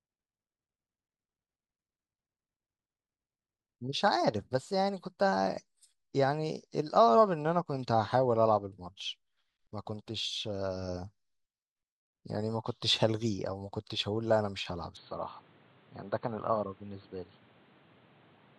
مش عارف بس يعني كنت ه- يعني الاقرب ان انا كنت هحاول العب الماتش ما كنتش يعني ما كنتش هلغيه او ما كنتش هقول لا انا مش هلعب الصراحة يعني ده كان الاقرب بالنسبة لي